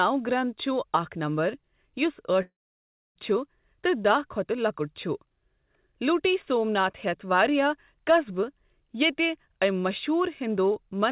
لنو گرَٛنٛد چھ اَکھ نَمبَر یس ٲٹھ چھ تہٕ داہ کھوتہٕ لوکُٹ چھ۔ لوٗٹۍ سومناتھ ہٮ۪تھ واریاہ قصبہٕ، ییتہِ ٲمۍ مشہوٗر ہندو